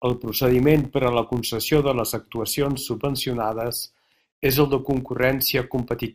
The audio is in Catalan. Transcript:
El procediment per a la concessió de les actuacions subvencionades és el de concurrència competitiva.